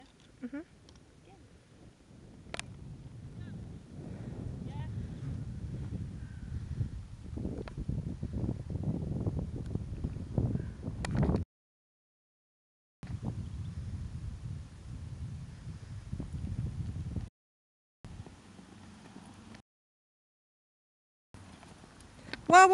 Mm-hmm. Whoa,